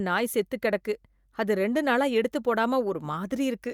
நாய் செத்து கிடக்கு அது ரெண்டு நாளா எடுத்து போடாம ஒரு மாதிரி இருக்கு